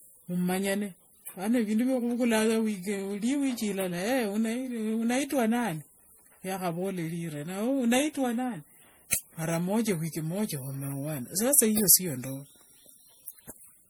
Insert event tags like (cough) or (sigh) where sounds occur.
Mumanyane apana vindu vwakhuvukulasa liwithi lala, unaitua nani? Ykhavola lira, nawe unaitua nani? Mara moja wiki moja wameoana. Sasa hiyo sio ndoa. (noise)